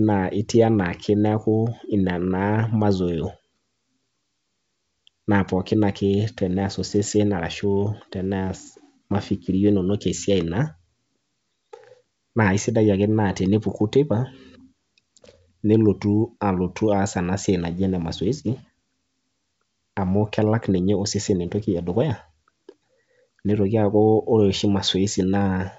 naa itii enaake neeku inia naa maszoeo. Naa pookin ake teneas osesen arashu teneas mafikirio inonok esiai naa, naa aisidai ake naa tenipuku teipa, nilotu alotu aas ena siai naji ene masoesi, amu kelak ninye osesen entoki edukuya, nitoki aaku wore oshi masoezi naa